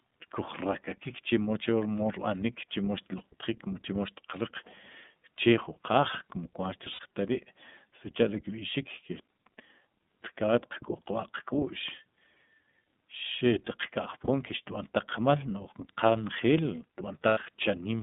xkuj rajakik, chemo rb'anik, chemo xtloq'tjik, mu chemo xtiq riq, che jun qaaj, kwaat xtriq taaj ri', sicha'ri kb'ixik, tkaal xtiq k'uqb'a'qk'u'x xe'tiq k'aj poom kix xtb'antaj qmal, qa njeel tb'antaj chaniim